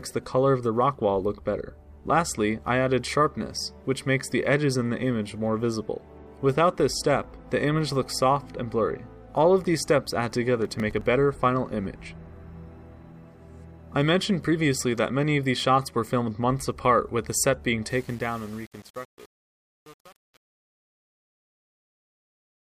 the color of the rock wall look better. Lastly, I added sharpness, which makes the edges in the image more visible. Without this step, the image looks soft and blurry. All of these steps add together to make a better final image. I mentioned previously that many of these shots were filmed months apart with the set being taken down and reconstructed, so some clips ended up having different exposures.